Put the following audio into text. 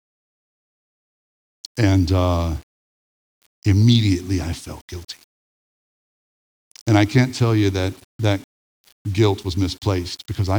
And uh, immediately I felt guilty. And I can't tell you that that guilt was misplaced because I